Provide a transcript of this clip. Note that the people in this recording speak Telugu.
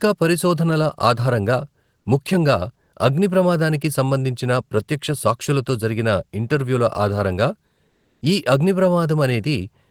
పరిశోధనల ఆధారంగా, ముఖ్యంగా అగ్నిప్రమాదానికి సంబంధించిన ప్రత్యక్ష సాక్షులతో జరిగిన ఇంటర్వ్యూల ఆధారంగా ఈ అగ్నిప్రమాదం అనేది